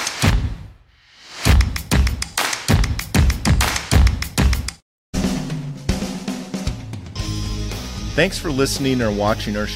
Thanks for listening or watching our